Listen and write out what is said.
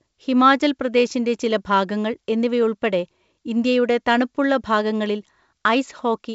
ഹിമാചൽ പ്രദേശിന്‍റെ ചില ഭാഗങ്ങൾ എന്നിവയുൾപ്പെടെ ഇന്ത്യയുടെ തണുപ്പുള്ള ഭാഗങ്ങളിൽ ഐസ് ഹോക്കി